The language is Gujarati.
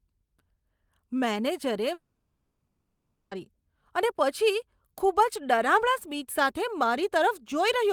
મેનેજરે મારી અને પછી ખૂબ જ ડરામણા સ્મિત સાથે મારી તરફ જોઈ રહ્યો